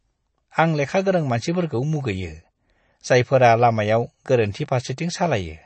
आं लेखा-गोरों मानसिफोरखौ मुगैयो, जायफोरा लामायाव गोरोन्थि फारसेथिं सालायो!